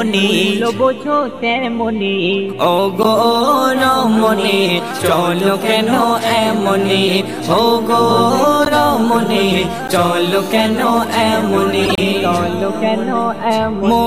বোঝো তেমনি ও গো রমনি চলো কেন এমনি ও গো রমনি চলো কেন এমনি চলো কেন এমনি